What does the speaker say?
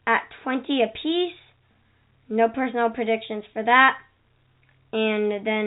at 20 apiece. No personal predictions for that. And then